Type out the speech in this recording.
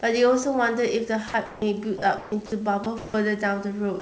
but he also wonder if the hype may build up into bubble further down the road